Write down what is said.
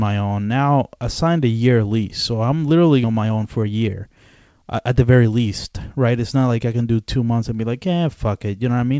my own. Now, I signed a year lease, so I'm literally going on my own for a year uh, at the very least, right? It's not like I can do 2 months and be like, "Yeah, fuck it." You know what I mean?